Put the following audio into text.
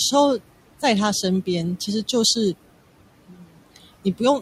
时候在他身边，其实就是。嗯，你不用。